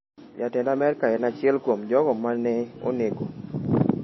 Jatend Amerka en achiel kuom jogo ma ne onego.